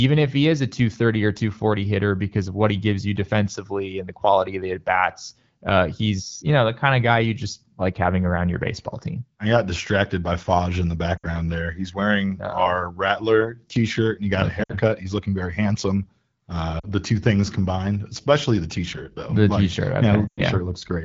even if he is a 230 or 240 hitter because of what he gives you defensively and the quality of the at bats. Uh, he's you know the kind of guy you just like having around your baseball team. I got distracted by Faj in the background there. He's wearing uh our Rattler T-shirt and he got okay. a haircut. He's looking very handsome. Uh, the two things combined, especially the T-shirt though. The like, T-shirt, okay. yeah, the T-shirt yeah. looks great.